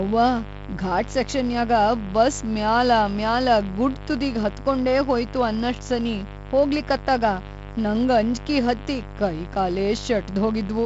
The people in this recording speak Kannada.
ಯವ್ವಾ ಘಾಟ್‌ ಸೆಕ್ಷನ್ಯಾಗ ಬಸ್‌ ಮ್ಯಾಲಾಮ್ಯಾಲಾ ಗುಡ್ಡ್‌ ತುದಿಗಿ ಹತ್ಕೊಂಡೇ ಹೋಯ್ತು ಅನ್ನಷ್ಟ್ ಸನೀ ಹೋಗ್ಲಿಕತ್ತಾಗ ನಂಗ್ ಅಂಜ್ಕಿ ಹತ್ತಿ ಕೈಕಾಲೇ ಶೆಟದ್ಹೋಗಿದ್ವು.